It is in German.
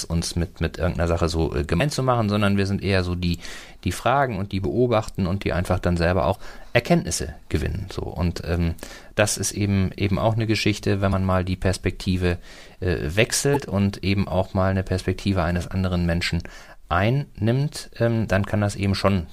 uns mit, mit irgendeiner Sache so äh, gemein zu machen, sondern wir sind eher so die, die fragen und die beobachten und die einfach dann selber auch Erkenntnisse gewinnen. So. Und ähm, das ist eben, eben auch eine Geschichte, wenn man mal die Perspektive äh, wechselt und eben auch mal eine Perspektive eines anderen Menschen einnimmt, ähm, dann kann das eben schon